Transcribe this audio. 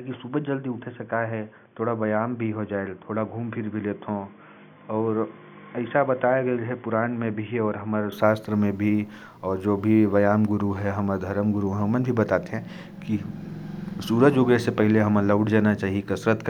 पुराणों में और जो धर्म गुरु हैं, वे भी सुबह उठने को बहुत लाभकारी बताते हैं। और सुबह जल्दी उठने से रोग और बीमारी का खतरा कम